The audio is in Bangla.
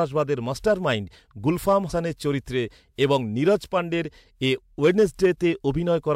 সন্ত্রাসবাদের মাস্টারমাইন্ড গুলফাম হাসানের চরিত্রে এবং নীরজ পান্ডের এ ওয়েডনেসডেতে অভিনয় করার